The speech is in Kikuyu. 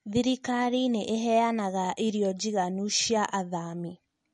Thirikari nĩ ĩheanaga irio njiganu cīa athami